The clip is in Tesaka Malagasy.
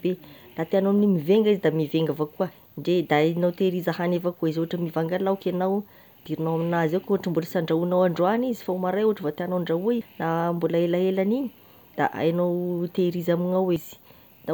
be, raha tiagnao ny mivainga izy da mivainga avao akoa, ndre da hagninao tehiriza hany ohatry mivanga laoky agnao ampidirignao amignazy ao ka ohatry mbola sy andrahoignao androany izy fa ho maray ohatra vao ataognao andrahoy na mbola elaelan'igny da aignao tehiriza amignao izy, da